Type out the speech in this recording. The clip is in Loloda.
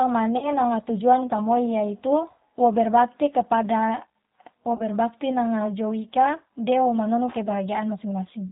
mane nanga tujuan ka moi yaitu wo berbakti kepada wo berbakti nanga jou ika de womanonu kebahagiaan masing masing.